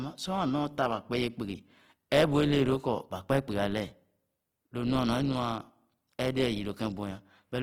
sor a- hoo tah ba kpɛ ye kpugi eebu e’le ye lõõ kɔ ba kpɛ kpugi alɛ. Lo nu no e‘nua eedẽẽ ã yii lo kẽ ə̃ueh. But